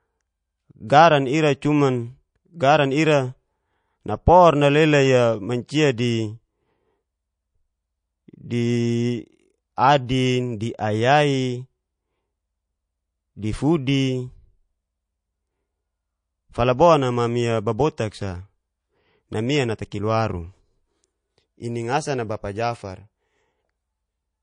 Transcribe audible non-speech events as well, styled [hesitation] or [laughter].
garan ira cuman garan ira napor nalelai mancia di [hesitation] adin. diaya'i, difudi. Falabon mami babotak sa namian ata kilwaru iningsan'a bapa jafar,